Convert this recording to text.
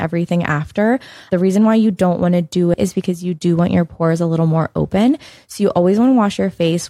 everything after. The reason why you don't want to do is because you do want your pores a little more open. So you always want to wash your face